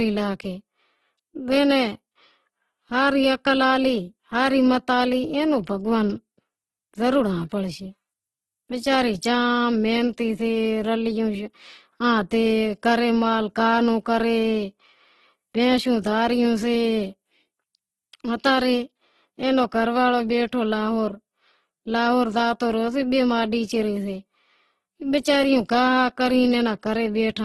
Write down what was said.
کرےناکھے اینی ہاری وقل آلی ایم روں بھگواں ضرور ہانبھڑشے وچاریوں گاہ کری ناں گھرے